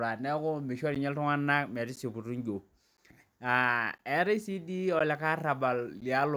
neaku misho ltunganak eirura eetae ai lake arabal